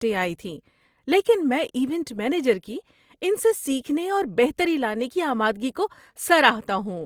آئی تھیں، لیکن میں ایونٹ مینیجر کی ان سے سیکھنے اور بہتری لانے کی آمادگی کو سراہتا ہوں۔